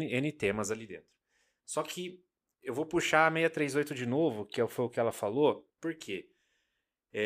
N temas ali dentro. Só que eu vou puxar a 638 de novo, que é foi o que ela falou, porque